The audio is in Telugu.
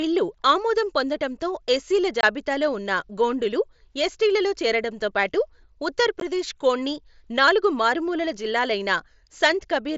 బిల్లు ఆమోదం పొందటంతో ఎస్సీల జాబితాలో ఉన్న గోండులు ఎస్టీలలో చేరటంతోబాటు ఉత్తరప్రదేశ్ కోన్నీ నాలుగు మారుమూల జిల్లాలైన సంత్ కబీర్